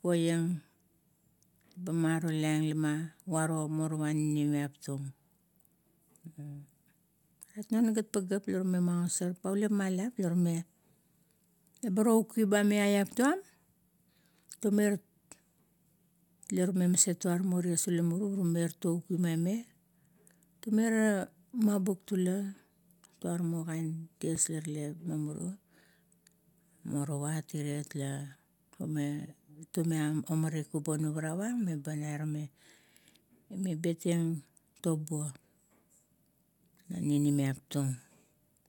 poiang, lama varo morowa ninimiap tung. Non gat dpageap la rume magosar, papauliap ma lap la rume, eba toguguiba ma irama lap tuam tumer, tale tume tualo ties ula muru, pa tumer to gukui mai me, tumer mabuk tula, turamo kain ties la rala mumuiru. Morowat iriet la tume omarik ubonuvarap ung, eba rame beteng tobuo na ninimiap tung